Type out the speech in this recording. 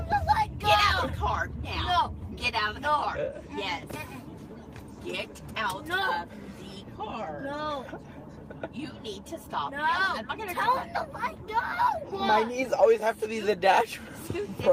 to let go. Get out of the car now. No. Get out of the no. car. Uh, yes. Get out no. of the car. No. You need to stop. No. Now. I'm not gonna tell him to let go. My knees always have to be the dash.